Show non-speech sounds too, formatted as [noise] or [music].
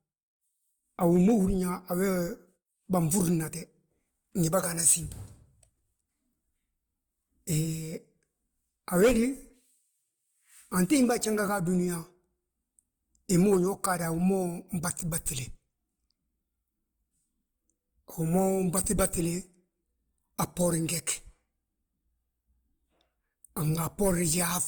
a wi ma húri yaa a wee wi bânŧurrinate ngi bâgaana [unintelligible] [noise] He a [unintelligible] antimbaa jjanga ga a dúniyaa, hi ma húriyaa ugaadi a wi ma ubaŧibaŧile, uma ubaŧibaŧile a bboorin geg, nga a bboorin gyaaŧ,